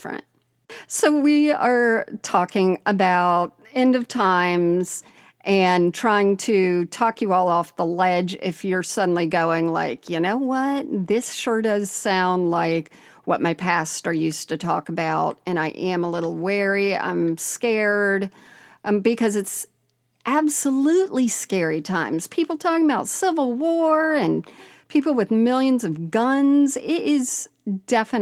different. So we are talking about end of times and trying to talk you all off the ledge if you're suddenly going like, you know what, this sure does sound like what my pastor used to talk about, and I am a little wary. I'm scared um, because it's absolutely scary times. People talking about civil war and people with millions of guns. It is